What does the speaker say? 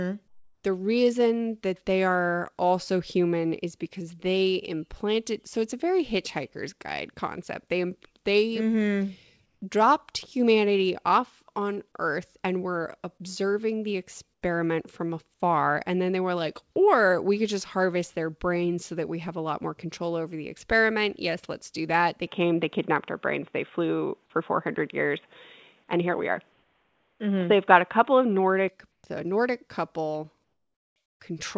The reason that they are also human is because they implanted. So it's a very Hitchhiker's Guide concept. They they mm-hmm. dropped humanity off on Earth and were observing the experience experiment from afar. And then they were like, or we could just harvest their brains so that we have a lot more control over the experiment. Yes, let's do that. They came, they kidnapped our brains, they flew for 400 years, and here we are. Mm-hmm. So they've got a couple of Nordic, the Nordic couple